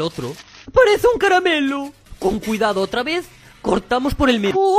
otro ¡Parece un caramelo! Con cuidado otra vez, cortamos por el medio